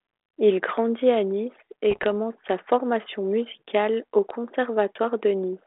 Il grandit à Nice et commence sa formation musicale au Conservatoire de Nice.